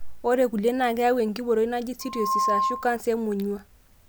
ore ilkulie na keyau engiporoi. naaji cirrhosis, ashu canser emonyua.